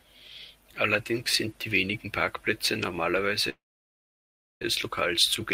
Allerdings sind die wenigen Parkplätze normalerweise des Lokals